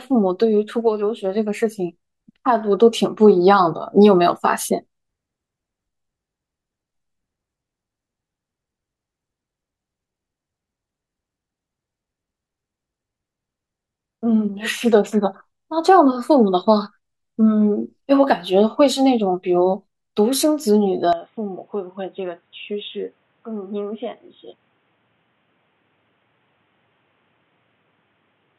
父母对于出国留学这个事情态度都挺不一样的，你有没有发现？嗯，是的，是的。那这样的父母的话，嗯，哎，我感觉会是那种比如独生子女的父母，会不会这个趋势更明显一些？